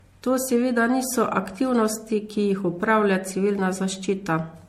To seveda niso aktivnosti, ki jih opravlja civilna zaščita.